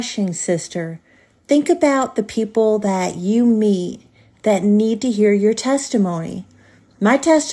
sister. Think about the people that you meet that need to hear your testimony. My